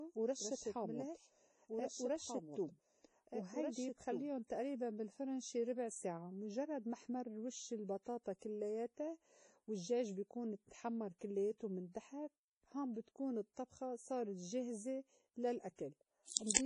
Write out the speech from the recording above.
رشّة ملح، ورشّة حامُض، ورشّة توم. وهيدي بخلّيُن تقريباً بالفرن شي ربع ساعة مُجرّد ما احمر وش البطاطا كلياتها والجّاج بيكون تحمّر كلّياته من تحت هان بتكون الطّبخة صارت جاهزة للأكل